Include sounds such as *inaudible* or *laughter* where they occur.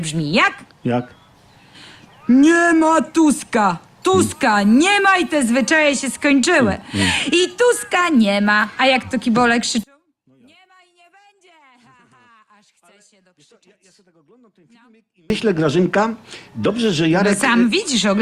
brzmi jak? Jak? Nie ma Tuska! Tuska nie ma i te zwyczaje się skończyły. Mm, mm. I Tuska nie ma. A jak to kibole krzyczą? No ja. Nie ma i nie będzie! Ha, ha, *laughs* aż chce się dokrzyczeć. Co, ja, ja sobie tak oglądam ten no. filmik no. i myślę, Grażynka, dobrze, że Jarek... No sam e, widzisz,